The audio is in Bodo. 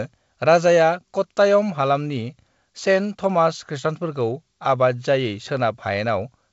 राजाया कट्टायम हालामनि सेन्ट थमास खृष्टानफोरखौ आबाद जायै सोनाब हायेनआव